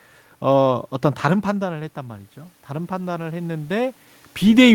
어 어떤 다른 판단을 했단 말이죠 다른 판단을 했는데